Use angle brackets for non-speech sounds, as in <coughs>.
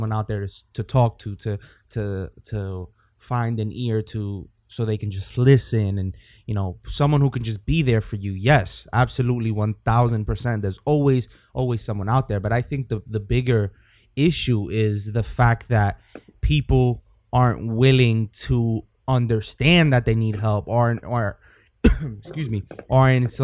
out there to, to talk to, to to to find an ear to so they can just listen and you know someone who can just be there for you yes absolutely 1000% there's always always someone out there but i think the the bigger issue is the fact that people aren't willing to understand that they need help or or <coughs> excuse me are in some